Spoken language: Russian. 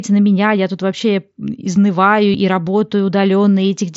на меня, я тут вообще изнываю и работаю удаленно, и этих